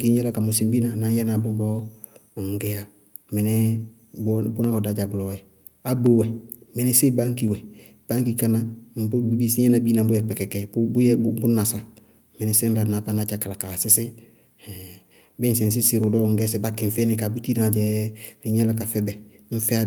ŋñ yála ka mɔsɩ ŋ biina ka yɛná bʋ bɔɔ ŋŋ gɛyá mɩnɛɛ bʋwɛ bʋná wɛ dá dzá bʋlɔɔ yɛ. Ábóó wɛ mɩnɩsɩɩ báñki wɛ. Báñki káná ŋñ dʋ bʋ bisí ñ yɛná biina bʋyɛ kpɛkɛkɛ, bʋ yɛ bʋ nasa, ka yúkú ka la kaa sísí ɛɛɩn. Bíɩ ŋsɩ ŋ sísɩ ró lɔ ŋñ gɛ bá kɩŋ fɛnɩ ka bútínaá dzɛɛ, ŋñ yála ka fɛbɛ. Ñ fɛyá